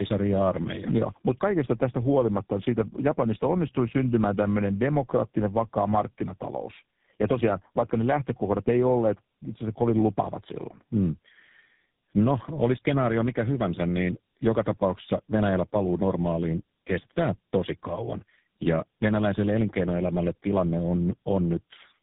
Keisari ja armeija. Joo, mutta kaikesta tästä huolimatta siitä Japanista onnistui syntymään tämmöinen demokratia demokraattinen vakaa markkinatalous. Ja tosiaan, vaikka ne lähtökohdat ei olleet itse asiassa kovin lupaavat silloin. Hmm. No, oli skenaario mikä hyvänsä, niin joka tapauksessa Venäjällä paluu normaaliin kestää tosi kauan. Ja venäläiselle elinkeinoelämälle tilanne on, on nyt